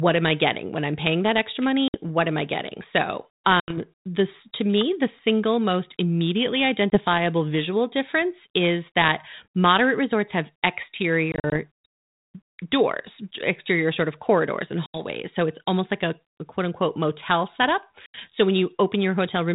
am I getting when I'm paying that extra money? What am I getting? So, um this to me the single most immediately identifiable visual difference is that moderate resorts have exterior doors, exterior sort of corridors and hallways. So it's almost like a, a quote unquote motel setup. So when you open your hotel room